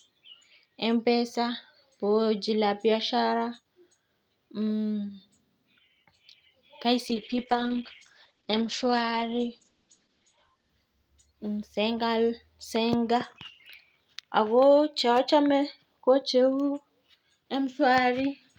mpesa pochi la piashara ,kcb Bank, mshuari ,senka ako cheachome ko cheu mshuari